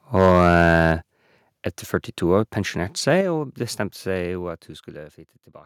Og etter førtito år pensjonerte seg og bestemte seg jo at hun skulle flytte